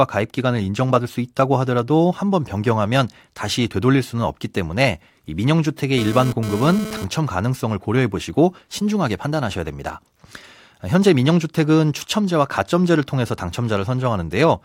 가입 기간을 인정받을 수 있다고 하더라도 한번 변경하면 다시 되돌릴 수는 없기 때문에 이 민영주택의 일반 공급은 당첨 가능성을 고려해 보시고 신중하게 판단하셔야 됩니다. 현재 민영주택은 추첨제와 가점제를 통해서 당첨자를 선정하는데요.